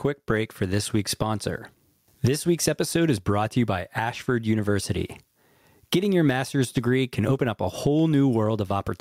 quick break for this week's sponsor. This week's episode is brought to you by Ashford University. Getting your master's degree can open up a whole new world of